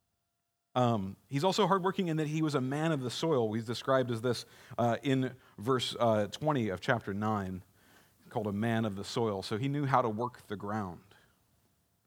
Um, he's also hardworking in that he was a man of the soil. He's described as this uh, in verse uh, 20 of chapter 9, called a man of the soil. So he knew how to work the ground.